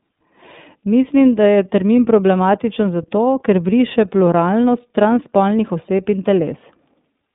Mislim, da je termin problematičen zato, ker briše pluralnost transspolnih oseb in teles.